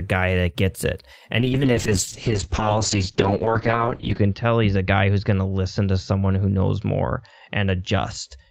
guy that gets it. And even if his his policies don't work out, you can tell he's a guy who's going to listen to someone who knows more and adjust.